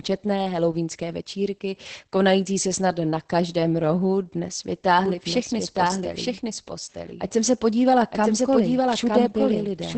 četné halloweenské večírky, konající se snad na každém rohu, dnes vytáhly všechny z postelí. Ať jsem se podívala kamkoliv, všude byli lidé.